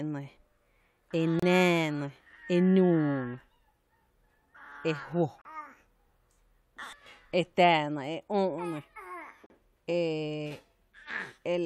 nɇ, e náa nɇ, e nüü nɇ, e juo, e tⱥⱥ nɇ e ö’ nɇ, e e